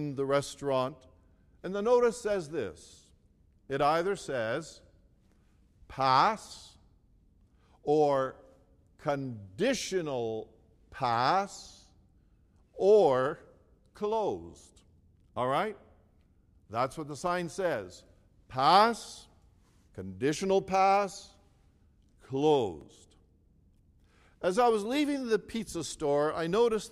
the restaurant, and the notice says this it either says pass or conditional pass or closed. All right? That's what the sign says pass, conditional pass, closed. As I was leaving the pizza store, I noticed